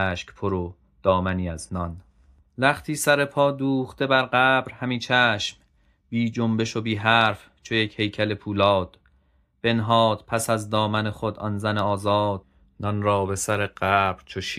اشک پر و دامنی از نان لختی سر پا دوخته بر قبر همی چشم بی جنبش و بی حرف چو یک هیکل پولاد بنهاد پس از دامن خود آن زن آزاد نان را به سر قبر چو